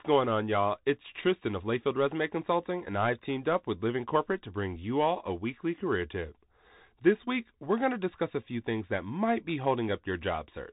going on, y'all? It's Tristan of Layfield Resume Consulting, and I've teamed up with Living Corporate to bring you all a weekly career tip. This week, we're going to discuss a few things that might be holding up your job search.